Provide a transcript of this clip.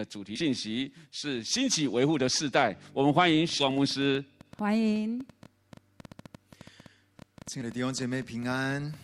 主题信息是兴起维护的世代。我们欢迎讯光公司。欢迎，亲的弟兄姐妹平安。